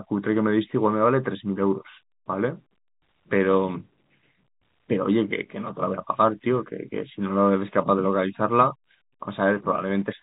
cutre que me diste, igual me vale 3.000 euros, ¿vale? Pero, pero oye, que, que no te la voy a pagar, tío, que, que si no lo eres capaz de localizarla, vamos a ver, probablemente esté